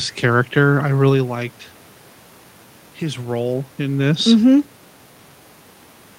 character. I really liked his role in this. Mm-hmm.